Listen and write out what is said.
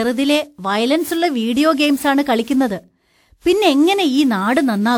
ചെറുതിലെ വയലന്‍സുള്ള വീഡിയോ ഗെയിംസാണ് കളിക്കുന്നത്, പിന്നെങ്ങനെ ഈ നാട് നന്നാകും?